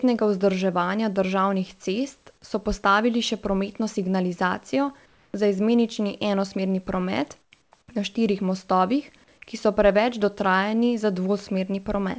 rednega vzdrževanja državnih cest so postavili še prometno signalizacijo za izmenični enosmerni promet na štirih mostovih, ki so preveč dotrajani za dvosmerni promet.